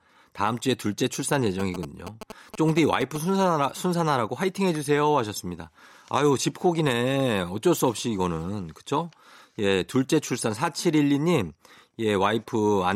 다음 주에 둘째 출산 예정이군요. 쫑디 와이프 순산하라, 순산하라고 화이팅 해주세요 하셨습니다. 아유, 집콕이네. 어쩔 수 없이 이거는. 그쵸? 예, 둘째 출산 4712님. 예, 와이프,